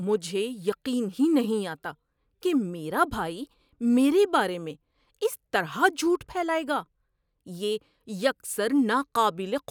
مجھے یقین ہی نہیں آتا کہ میرا بھائی میرے بارے میں اس طرح جھوٹ پھیلائے گا۔ یہ یکسر ناقابل